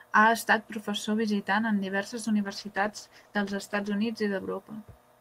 Ha estat professor visitant en diverses universitats dels Estats Units i d'Europa.